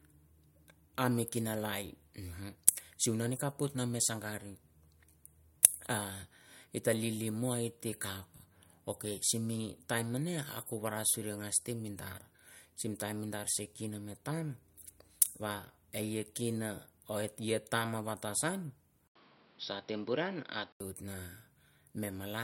Ah mi kinah lai simh mi time menneh chowarrasteh, mindarr. Simtime mindarr kih mih time, wah hei hiteh hi kih nah or chotatah tah wahsah sanh satebuhran hate wohot nah malanah